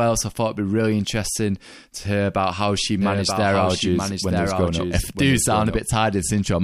well, so I thought it'd be really interesting to hear about how she managed their allergies when they was growing up. If I do sound a bit tired in this intro, I'm